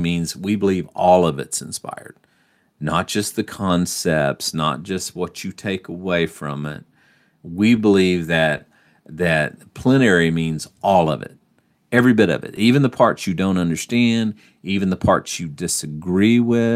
means we believe all of it's inspired, not just the concepts, not just what you take away from it. We believe that that plenary means all of it, every bit of it, even the parts you don't understand, even the parts you disagree with,